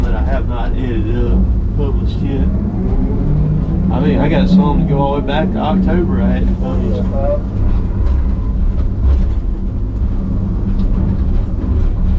that I have not edited up, published yet. I mean, I got some to go all the way back to October I hadn't published.